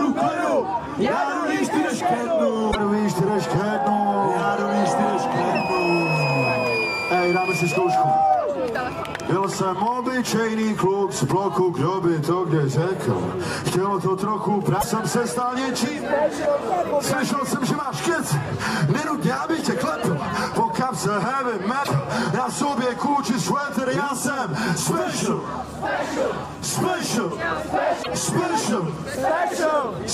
Byl jsem obyčejný kluk z bloku, kdo by to kde řekl. Chtělo to trochu práce, jsem se stal něčím. Slyšel jsem, že máš kec, nenutně, abych tě klepl. Po kapce heavy metal, na sobě kůči sweater, já jsem special. Special. Special. Special. Special. Special.